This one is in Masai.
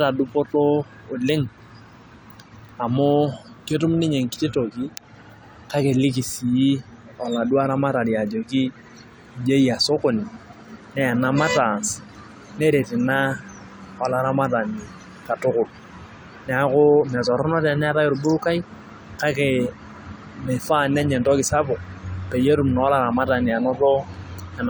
dupoto oleng amu ketuum ninye enekiti tooki kake kiliki siiid uo olaramatani ajoki ijii eyiaa sokoni naajii maatas neret ina olaramatani katukul niaku metoronok sii teniiatai olburokai kakee mifaaa siii penya entoki sapuk peeyie etum naa olaramatani anotoo